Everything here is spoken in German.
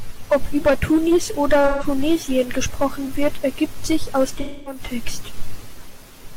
Ob über Tunis oder Tunesien gesprochen wird, ergibt sich aus dem Kontext.